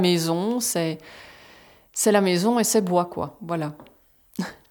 maison, c'est la maison et c'est bois, quoi. Voilà.